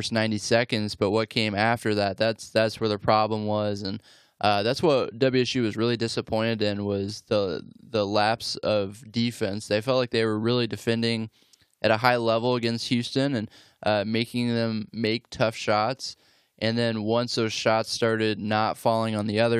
90 seconds, but what came after that, that's that's where the problem was and uh, that's what WSU was really disappointed in was the the lapse of defense. They felt like they were really defending at a high level against Houston and uh, making them make tough shots. And then once those shots started not falling on the other